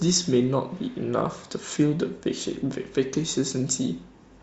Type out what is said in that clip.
this may not be enough to fill the